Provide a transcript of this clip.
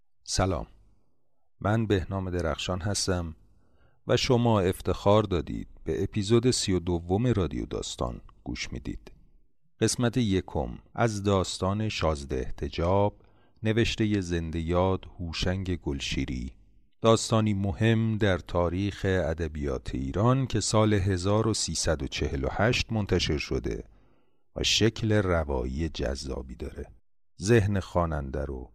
سلام من بهنام درخشان هستم و شما افتخار دادید به اپیزود سی و دوم رادیو داستان گوش میدید قسمت یکم از داستان شازده احتجاب نوشته زنده یاد هوشنگ گلشیری داستانی مهم در تاریخ ادبیات ایران که سال 1348 منتشر شده و شکل روایی جذابی داره ذهن خواننده رو